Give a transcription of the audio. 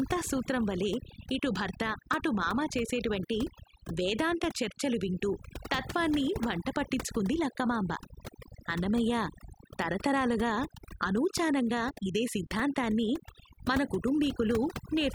అంతఃసూత్రం వలె ఇటు భర్త అటు మామ చేసేటువంటి వేదాంత చర్చలు వింటూ తత్వాన్ని వంట పట్టించుకుంది లక్కమాంబ అన్నమయ్య తరతరాలుగా అనూచానంగా ఇదే సిద్ధాంతాన్ని మన కుటుంబీకులు